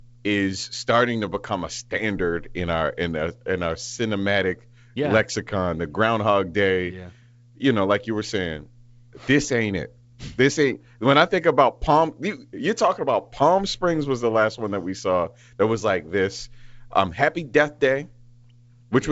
is starting to become a standard in our in our in our cinematic yeah. lexicon. The Groundhog Day, yeah. you know, like you were saying, this ain't it. This ain't when I think about Palm. You, are talking about Palm Springs was the last one that we saw that was like this. Um, Happy Death Day, which